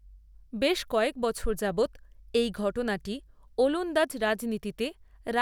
বেশ কয়েক বছর যাবৎ এই ঘটনাটি ওলন্দাজ রাজনীতিতে